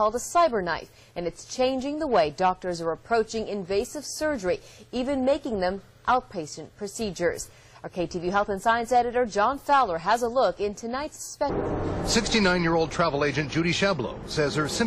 called a cyberknife, and it's changing the way doctors are approaching invasive surgery, even making them outpatient procedures. Our KTVU Health and Science editor John Fowler has a look in tonight's special 69-year-old travel agent Judy Shablow says her